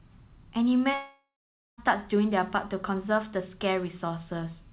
and imagine starts doing their part to conserve the scare resources